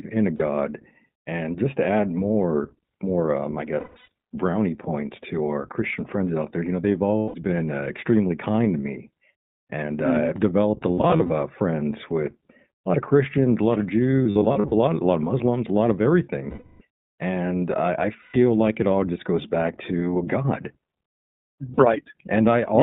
in a God. And just to add more, more, um, I guess, brownie points to our Christian friends out there, you know, they've always been uh, extremely kind to me. And uh, mm. I've developed a lot of uh, friends with a lot of Christians, a lot of Jews, a lot of a lot, a lot of Muslims, a lot of everything. And I, I feel like it all just goes back to God. Mm-hmm. Right. And I